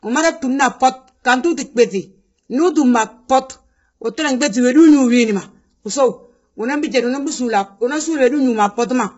umadab túmna a bbot gantu utuu ɓéŧi, ndu utúm wi a bbot utinan ɓéŧi wédi uñúw diindi ma, usów, unan bijéd unanbi súula, unan súuli wédu uñúw ma a bboti ma.